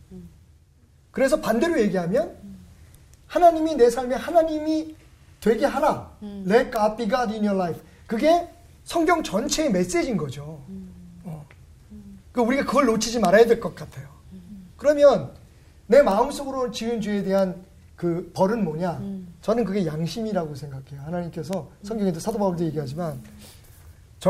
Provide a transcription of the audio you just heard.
그래서 반대로 얘기하면 하나님이 내 삶에 하나님이 되게 하라. 음. Let God be God in your life. 그게 성경 전체의 메시지인 거죠. 음. 어. 그 우리가 그걸 놓치지 말아야 될 것 같아요. 그러면 내 마음속으로 지은 죄에 대한 그 벌은 뭐냐? 음. 저는 그게 양심이라고 생각해요. 하나님께서 음. 성경에도 사도 바울도 얘기하지만